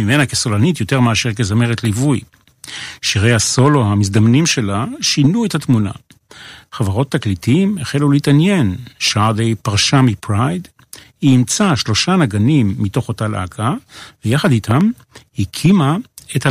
ממנה כסולנית יותר מאשר כזמרת ליווי. שירי הסולו המזדמנים שלה שינו את התמונה. חברות תקליטים החלו להתעניין. שרדי פרשה מפרייד, היא אימצה שלושה נגנים מתוך אותה להקה, ויחד איתם הקימה את